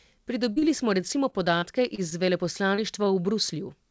Pridobili smo recimo podatke iz veleposlaništva v Bruslju.